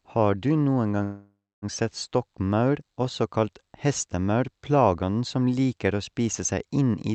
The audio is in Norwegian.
Har du noen gang sett stokkmaur, også kalt hestemaur, plageånden som liker å spise seg inn